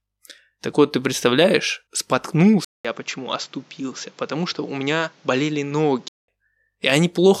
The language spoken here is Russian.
Так вот, ты представляешь, споткнулся я почему, оступился, потому что у меня болели ноги. И они плохо